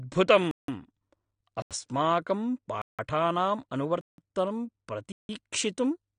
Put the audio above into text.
तदद्भुतम्! अस्माकं पाठानाम् अनुवर्तनं प्रतीक्षितुं